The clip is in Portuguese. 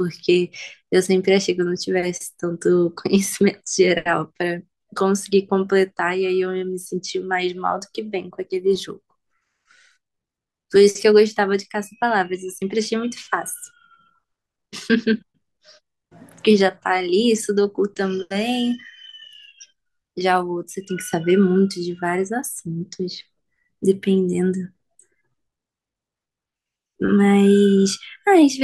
porque eu sempre achei que eu não tivesse tanto conhecimento geral para conseguir completar, e aí eu ia me sentir mais mal do que bem com aquele jogo. Por isso que eu gostava de caça-palavras, eu sempre achei muito fácil. Porque já tá ali, Sudoku também, já o outro você tem que saber muito de vários assuntos, dependendo. Mas ah, às